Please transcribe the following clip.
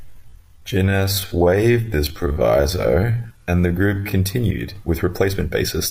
Jenness waived this proviso, and the group continued with replacement bassist